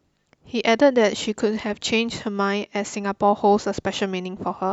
he added that she could have changed her mind as Singapore holds a special meaning for her